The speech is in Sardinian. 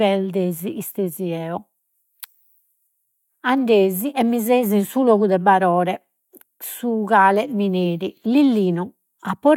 perdesi istesi 'eo. Andesi e mi in su logu de Barore, su cale mi neit, Lillinu, apporrimi